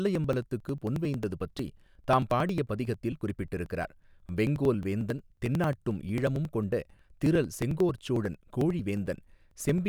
தில்லையம்பலத்துக்கு பொன் வேய்ந்தது பற்றி தாம் பாடிய பதிகத்தில் குறிப்பிட்டிருக்கிறார் வெங்கோல் வேந்தன் தென்னாட்டும் ஈழமும் கொண்ட திறல் செங்கோற்சோழன் கோழிவேந்தன் செம்பியன்